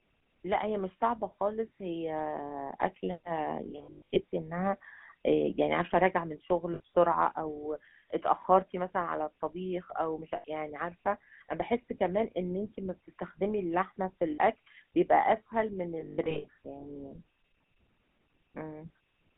لا هي مش صعبة خالص هي أكلة يعني تحسي إنها إيه، يعني عارفة راجعة من شغل بسرعة أو اتأخرتي مثلا على الطبيخ أو مش يعني عارفة أنا بحس كمان إن أنت ما بتستخدمي اللحمة في الأكل بيبقى أسهل من الفراخ يعني مم.